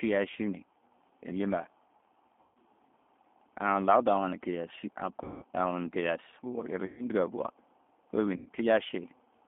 kiyai ši ni ini jilla a aŋ lau daŋo ni kayai ši aŋ kuri daŋoo na kiyai ši. kôomil kiyai ši